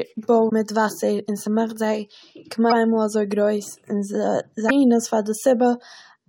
בויך מיט וואסער און ס'מאכט זיי כמעט צוויי מאל אזוי גרויס און טוהן עס פאר די סיבה